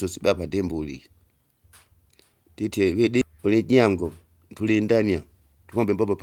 bapa ndimbuli, nditie vidimi ulijangu nkulindania, tuvombe imbombo